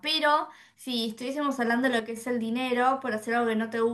pero si estuviésemos hablando de lo que es el dinero por hacer algo que no te